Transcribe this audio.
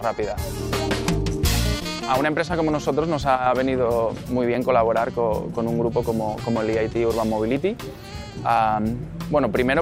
rápida. A una empresa como nosotros nos ha venido muy bien colaborar con, un grupo como, como el EIT Urban Mobility, bueno, primero